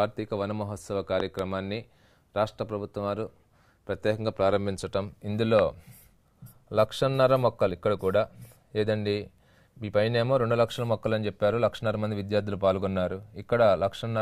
కార్తీక వనమహోత్సవ కార్యక్రమాన్ని రాష్ట్ర ప్రభుత్వం వారు ప్రత్యేకంగా ప్రారంభించటం ఇందులో లక్షన్నర మొక్కలు ఇక్కడ కూడా ఏదండి మీ పైనేమో రెండు లక్షల మొక్కలు అని చెప్పారు లక్షన్నర మంది విద్యార్థులు పాల్గొన్నారు ఇక్కడ లక్షన్నర